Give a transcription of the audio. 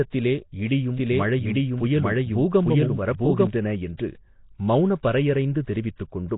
இடியும் மழையும் புயலும் பூகம்பமும் வரப்போகின்றன என்று மௌனப் பறையறைந்து தெரிவித்துக் கொண்டும்